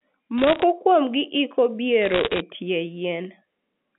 Moko kuomgi iko biero e tie yien.